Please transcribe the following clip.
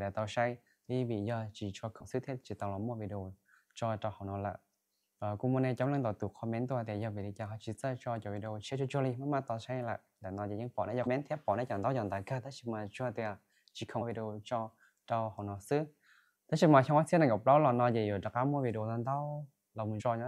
代到谁。vì bây giờ chỉ cho cộng sự thiết chỉ tao lắm một video cho cho họ nó là và cũng muốn này chống lên tỏ tụ comment tôi thì giờ về đi cho họ chỉ ra cho cho video share cho Jolie mà tao sẽ là là nói những bọn này cho comment thép bọn này chẳng tao chẳng tại cả tất mà cho thì à. chỉ không video cho cho họ nó xứ tất nhiên mà trong quá trình này gặp đó là nói gì rồi đặc mua video lần tao là mình cho nhá